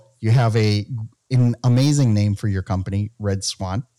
you have a an amazing name for your company, Red Swan.